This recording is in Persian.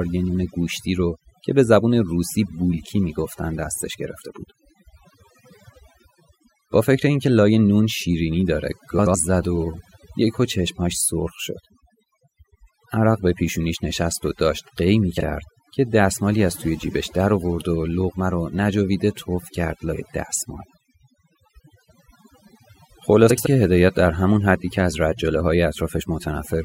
یه نون گوشتی رو که به زبون روسی بولکی میگفتن دستش گرفته بود با فکر اینکه لای نون شیرینی داره گاز زد و یک و چشمهاش سرخ شد. عرق به پیشونیش نشست و داشت قی می کرد که دستمالی از توی جیبش در آورد و لغمه رو نجاویده توف کرد لای دستمال. خلاصه که هدایت در همون حدی که از رجاله های اطرافش متنفر